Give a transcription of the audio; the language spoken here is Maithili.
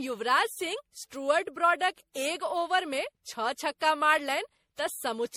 युवराज सिंह स्टुअर्ट ब्रॉडक एक ओवरमे छओ छक्का मारलनि तऽ समुचा